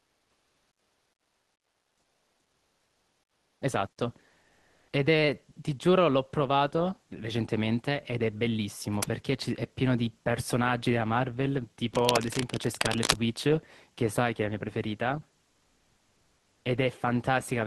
Esatto. Ed è, ti giuro, l'ho provato recentemente ed è bellissimo perché ci- è pieno di personaggi della Marvel, tipo ad esempio c'è Scarlet Witch, che sai che è la mia preferita, ed è fantastica